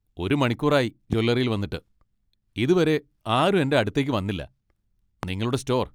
ഒരു മണിക്കൂർ ആയി ജ്വല്ലറിയിൽ വന്നിട്ട് , ഇതുവരെ ആരും എന്റെ അടുത്തേക്ക് വന്നില്ല. നിങ്ങളുടെ സ്റ്റോർ